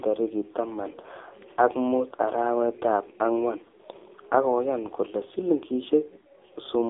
tarigit taman ak mut arawetab angwan, ak koyan kole silingisiek